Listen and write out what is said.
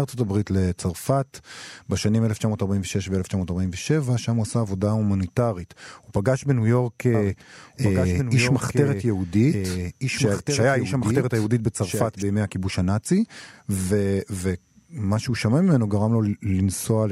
מארצות הברית לצרפת בשנים 1946 ו-1947, שם הוא עשה עבודה הומניטרית. הוא פגש בניו יורק אה, אה, איש מחתרת יהודית, שהיה איש המחתרת היהודית בצרפת בימי הכיבוש הנאצי, ו... ו- מה שהוא שמע ממנו גרם לו לנסוע